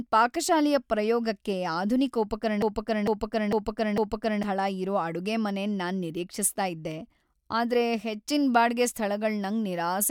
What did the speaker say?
ಪಾಕಶಾಲೆಯ ಪ್ರಯೋಗಕ್ಕೆ ಆಧುನಿಕ ಉಪಕರಣಗಳ್ ಸ್ಥಳ ಇರೋ ಅಡುಗೆಮನೆನ್ ನಾನ್ ನಿರೀಕ್ಷಿಸ್ತ ಇದ್ದೆ, ಆದ್ರೆ ಹೆಚ್ಚಿನ್ ಬಾಡ್ಗೆ ಸ್ಥಳಗಳ್ ನಂಗ್ ನಿರಾಸೆ